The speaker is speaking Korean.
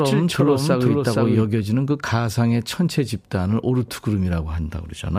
껍질처럼 둘러싸고 있다고 여겨지는 그 가상의 천체 집단을 오르트그름이라고 한다고 그러잖아요.